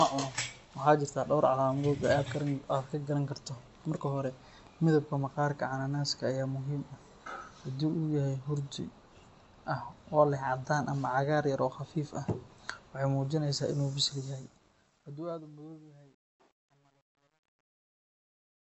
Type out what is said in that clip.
cuno, waxaa jirta dhowr calaamadood oo aad ka garan karto. Marka hore, midabka maqaarka cananaska ayaa muhiim ah; haddii uu yahay hurdi ah oo leh caddaan ama cagaar yar oo khafiif ah, waxay muujinaysaa inuu bisil yahay. Haddii uu aad u madow yahay ama leh meelaha qudhmay, waxaa dhici karta